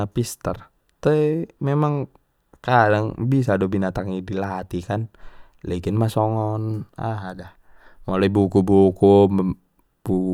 na pistar tai memang kadang bisa do binatang i dilatih kan ligin ma songon aha da molo di buku buku, buku